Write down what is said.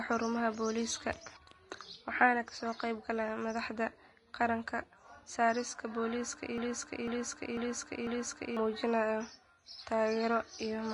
xarumaha booliska waxaana kasoo qayb gala madaxda qaranka saraakiisha booliska iyo muujinaya taageero iyo